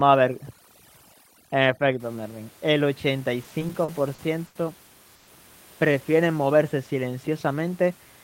a ver. En efecto, Mervin. El 85% prefieren moverse silenciosamente